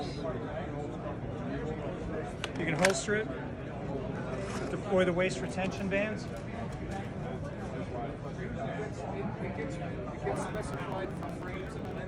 You can holster it deploy the waist retention bands?